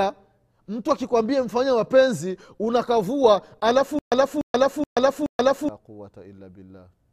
mtu akikwambia mfanya mapenzi unakavua alafu wala quwata illa billah